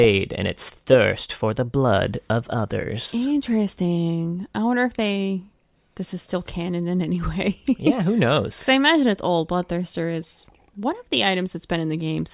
blade and its thirst for the blood of others. Interesting. I wonder if they this is still canon in any way. yeah, who knows? I imagine it's old. Bloodthirster is one of the items that's been in the game